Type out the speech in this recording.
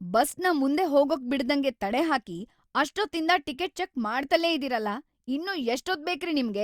ಬಸ್‌ನ ಮುಂದೆ ಹೋಗೋಕ್‌ ಬಿಡ್ದಂಗೆ ತಡೆಹಾಕಿ ಅಷ್ಟೊತ್ತಿಂದ ಟಿಕೆಟ್‌ ಚೆಕ್ ಮಾಡ್ತಲೇ ಇದೀರಲ್ಲ, ಇನ್ನೂ ಎಷ್ಟೊತ್ತ್‌ ಬೇಕ್ರಿ ನಿಮ್ಗೆ?